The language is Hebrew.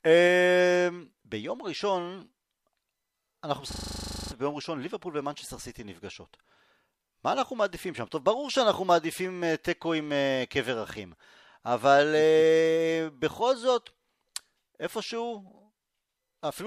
אמ, ביום ראשון אנחנו משחקים וביום ראשון ליברפול ומנצ'סטר סיטי נפגשות מה אנחנו מעדיפים שם? טוב, ברור שאנחנו מעדיפים אה, תיקו עם אה, קבר אחים, אבל אה, בכל זאת, איפשהו, אפילו